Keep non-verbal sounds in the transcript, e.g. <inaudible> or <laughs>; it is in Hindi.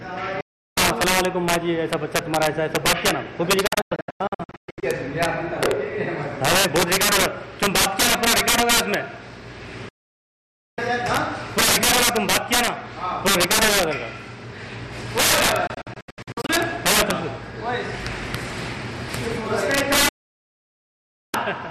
सलाम वालेकुम माँ जी ऐसा बच्चा तुम्हारा ऐसा ऐसा बात किया ना वो भी रिकॉर्ड होता उसमें हाँ अरे बहुत रिकॉर्ड होता तुम बात किया ना पूरा रिकॉर्ड होगा उसमें से हां पूरा रिकॉर्ड होगा तुम बात किया ना हाँ। पूरा रिकॉर्ड होगा उधर का ओए शाबाश तस्वीर हां तस्वीर ओए उसने काम <laughs>